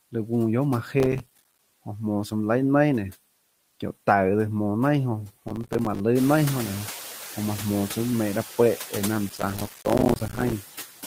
lùã guunã guiohà manã jeâ jonã jmoå tsøã manã laihà nainà çiónhå taùå tsøã jmonå nainà jonã, mønâ tøhê manã lùâ nainà jonã nénå jonã manã jmoå tsouã raâ puéhã maùnã mømã tsaå jonã jon tóâ tsaã jaínã